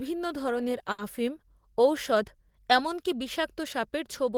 বিভিন্ন ধরনের আফিম ঔষধ এমনকী বিষাক্ত সাপের ছোবলও